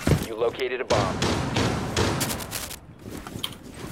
You located a bomb.